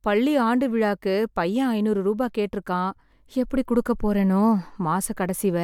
பள்ளி ஆண்டு விழாக்கு பையன் ஐநூறு ரூபாய் கேட்ருக்கான். எப்படி குடுக்க போறேனோ... மாச கடைசி